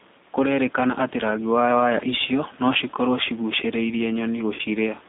Kurerekana ati ragi wa waya icio noo cikorwo cigucereire nyoni guciria.